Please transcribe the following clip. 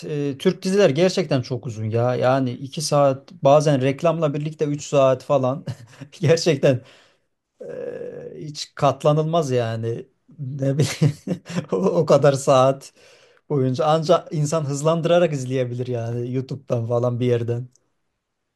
e, Türk diziler gerçekten çok uzun ya. Yani iki saat bazen reklamla birlikte 3 saat falan. Gerçekten e, hiç katlanılmaz yani. Ne bileyim o, o kadar saat boyunca ancak insan hızlandırarak izleyebilir yani YouTube'dan falan bir yerden.